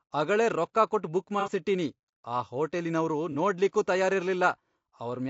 ಅಗಳೇ ರೊಕ್ಕಾ ಕೊಟ್ ಬುಕ್ ಮಾಡ್ಸಿಟ್ಟಿನಿ ಆ ಹೋಟಲಿನವ್ರು ನೋಡ್ಲಿಕ್ಕೂ ತಯಾರಿರ್ಲಿಲ್ಲ ಅವರ್